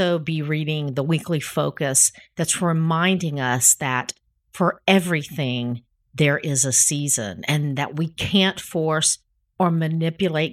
be reading the weekly focus that's reminding us that for everything, there is a season and that we can't force or manipulate